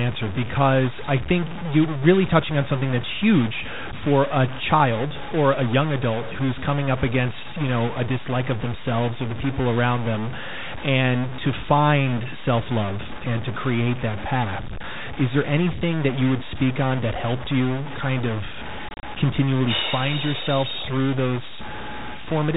answer because I think you really touching on something that's huge for a child or a young adult who's coming up against, you know, a dislike of themselves or the people around them and to find self-love and to create that path. Is there anything that you would speak on that helped you kind of continually find yourself through those formative